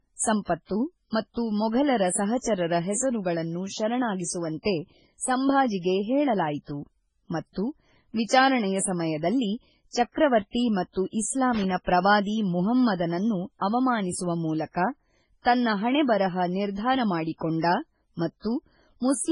ಸಂಪತ್ತು ಮತ್ತು ಮೊಘಲರ ಸಹಚರರ ಹೆಸರುಗಳನ್ನು ಶರಣಾಗಿಸುವಂತೆ ಸಂಭಾಜಿಗೆ ಹೇಳಲಾಯಿತು ಮತ್ತು ವಿಚಾರಣೆಯ ಸಮಯದಲ್ಲಿ ಚಕ್ರವರ್ತಿ ಮತ್ತು ಇಸ್ಲಾಮಿನ ಪ್ರವಾದಿ ಮುಹಮ್ಮದನನ್ನು ಅವಮಾನಿಸುವ ಮೂಲಕ ತನ್ನ ಹಣೆಬರಹ ನಿರ್ಧಾರ ಮಾಡಿಕೊಂಡ ಮತ್ತು